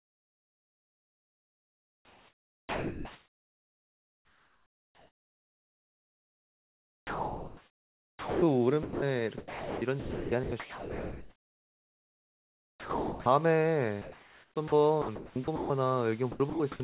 음. 어, 어, 그래도 오랜만에 이렇게 좀 이런저런 얘기하니까 좋네. 어, 다음에 또 한번 궁금하거나 의견 물어볼 거 있으면